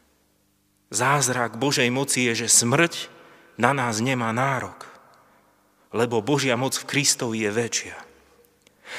Zázrak Božej moci je, že smrť na nás nemá nárok, lebo Božia moc v Kristovi je väčšia.